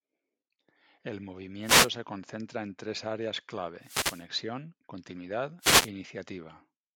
El movimiento se concentra en tres áreas clave: conexión, continuidad e iniciativa.